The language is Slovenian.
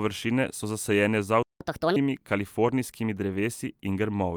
površine so zasajene z avtohtonimi kalifornijskimi drevesi in grmovjem.